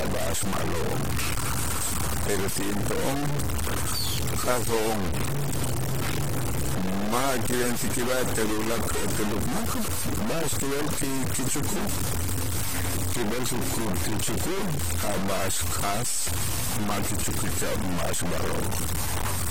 a' b'a'ax ma'lo', pero si into'on k'aso'on ma' kib'ensik kib'aj etel ulaak' etel luk mak b'a'ax kib'el ki- kichäkä', kib'el kiku kichäkä' a' b'a'ax k'as ma' kichäkik a' b'a'ax ma'lo'.